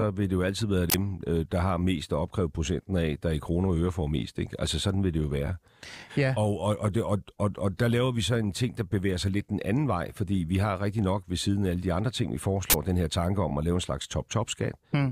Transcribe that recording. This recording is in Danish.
vil det jo altid være dem, øh, der har mest at opkræve procenten af, der i kroner og øre får mest. Ikke? Altså sådan vil det jo være. Ja. Og, og, og, det, og, og, og der laver vi så en ting, der bevæger sig lidt den anden vej, fordi vi har rigtig nok ved siden af alle de andre ting, vi foreslår, den her tanke om at lave en slags top-top-skat, mm.